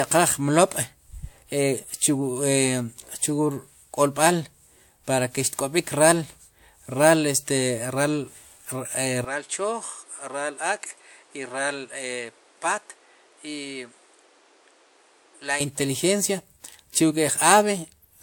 ki'kya'qaaj mlob' chu wu rk'olb'al para ke xtk'ob'ik raal, raal este raal, raal chooj, raal ak' i raal paat i la inteligencia chu wu ink'ej ave